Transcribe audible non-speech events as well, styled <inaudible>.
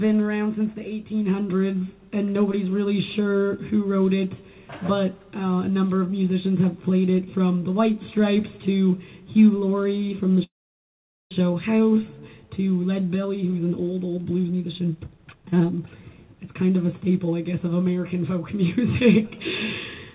been around since the 1800s, and nobody's really sure who wrote it, but uh, a number of musicians have played it from the White Stripes to Hugh Laurie from the show House to Belly, who's an old, old blues musician. Um, it's kind of a staple, I guess, of American folk <laughs> music.